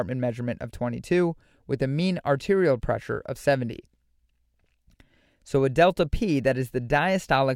measurement of 22 with a mean arterial pressure of 70. So a delta P, that is the diastolic